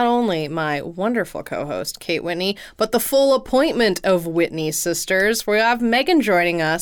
only my wonderful co host, Kate Whitney, but the full appointment of Whitney Sisters. We have Megan joining us